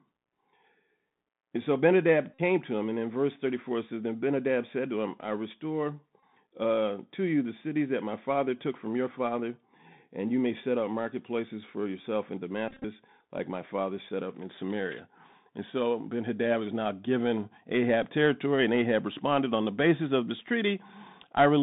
And so Ben Hadad came to him, and in verse 34 it says, Then Ben Hadad said to him, I restore uh, to you the cities that my father took from your father, and you may set up marketplaces for yourself in Damascus, like my father set up in Samaria. And so Benhadad is now given Ahab territory, and Ahab responded, On the basis of this treaty, I